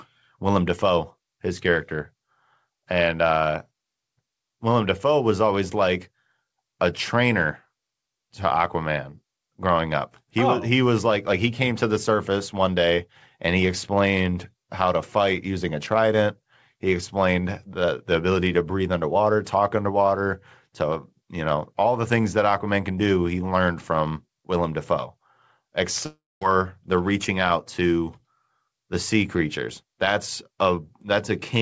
Willem Dafoe, his character, and uh, Willem Dafoe was always like a trainer to Aquaman growing up. He oh. was he was like like he came to the surface one day and he explained how to fight using a trident. He explained the the ability to breathe underwater, talk underwater, to you know, all the things that Aquaman can do, he learned from Willem Dafoe, except for the reaching out to the sea creatures. That's a that's a king's